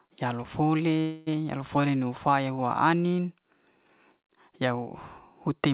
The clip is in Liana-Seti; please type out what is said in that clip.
ya lo'foly. ya lo'foly niuw faya hua ai'nin yau huti